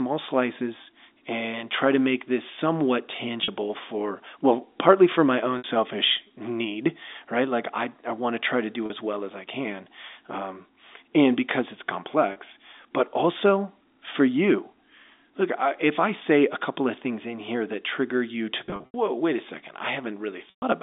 small slices and try to make this somewhat tangible for, well, partly for my own selfish need, right? Like I, I want to try to do as well as I can. Um, and because it's complex, but also for you. Look, if I say a couple of things in here that trigger you to go, whoa, wait a second, I haven't really thought